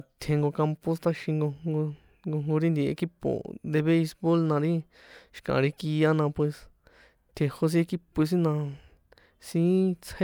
tjen nko campo siṭaxin nkojnko, nkojnko ri nti equipo de beisbol, la ri xi̱ka̱ ri kia na pues tjejo sin equipoe sin, na siín tsje